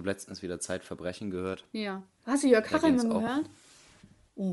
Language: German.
habe letztens wieder Zeitverbrechen gehört. Ja. Hast du Jörg Kachelmann gehört? Uff,